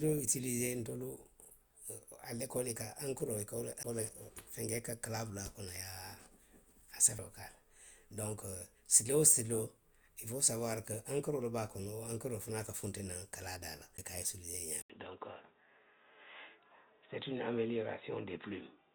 utilisee, ntelu a lekooli i ka ankiroo i ka wo le, wo le fenke, i ka kalaa bula a kono i ye a, a, safeeroo ka a la donku. isitiloo woo isitiloo, ili foo saawaari ko ankiroo le be a kono, wo ankiroo fanaŋ ka funtinaŋ kalaa daa la nŋa esipilikee i ye ňaamiŋ to. Se tuni ameliyoorasiyoŋ des piliimu.